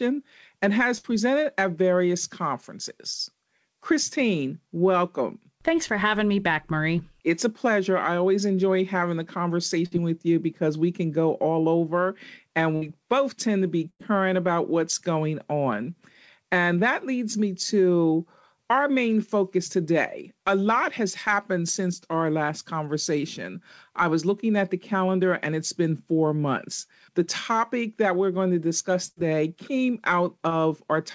and has presented at various conferences. Christine, welcome. Thanks for having me back, Marie. It's a pleasure. I always enjoy having a conversation with you because we can go all over and we both tend to be current about what's going on. And that leads me to our main focus today. A lot has happened since our last conversation. I was looking at the calendar and it's been four months. The topic that we're going to discuss today came out of our